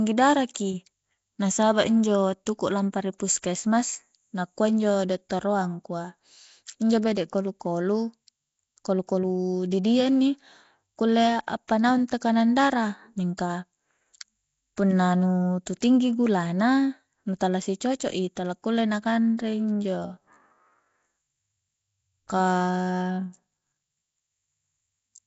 dara ki na saba' injo wattungku lampa di puskesmas nakua injo dottoroa angkua injo bede kolu-kolu kolu-kolu didia inni kulle a'pa naung tekanang dara mingka punna tu tinggi gula na nu tala si cocok i tala kulle na kanre injo ka